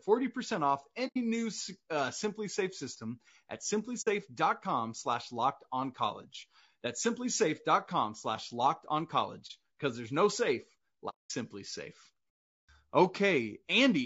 40% off any new uh, SimpliSafe system at simplisafe.com slash locked on college. That's simplisafe.com slash locked on college because there's no safe like SimpliSafe. Okay, Andy,